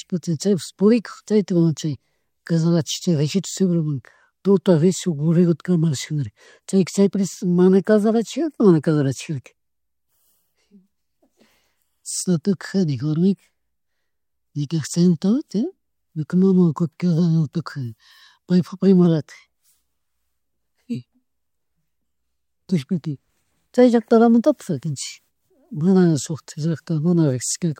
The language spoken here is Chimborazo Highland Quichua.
chay purikug chaytak callarachikla registro civilmanka, tuta rish shuk borregota kamarishanikakuna chayka chaypresha mana kallarachi, mana callarachijarka chishan tukujani warmiku y ñuka chayshna chaymuntamanta ña, ñuka mamawan kutin callaranata tukurkani paypuk paypun primalatik. Y derepente chay llacktalamantatik shakunchik mana shukti llacta mana rishikarka